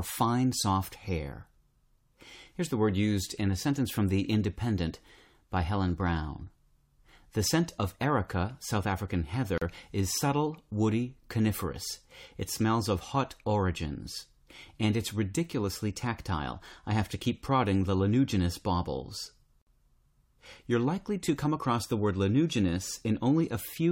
fine soft hair. Here's the word used in a sentence from The Independent by Helen Brown. The scent of erica, South African heather, is subtle, woody, coniferous. It smells of hot origins. And it's ridiculously tactile. I have to keep prodding the lanuginous baubles. You're likely to come across the word lanuginous in only a few